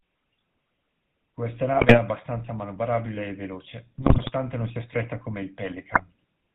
Questa nave è abbastanza manovrabile e veloce, nonostante non sia stretta come il Pelican.